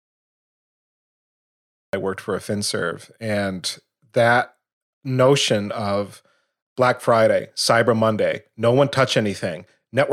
i worked for a finserve and that notion of black friday cyber monday no one touch anything network